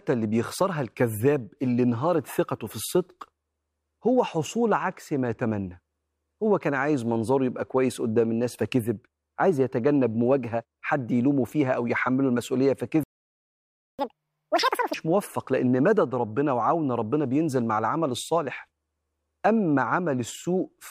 اللي بيخسرها الكذاب اللي انهارت ثقته في الصدق هو حصول عكس ما تمنى هو كان عايز منظره يبقى كويس قدام الناس فكذب عايز يتجنب مواجهة حد يلومه فيها أو يحمله المسؤولية فكذب والحقيقة تصرف مش موفق لأن مدد ربنا وعون ربنا بينزل مع العمل الصالح أما عمل السوء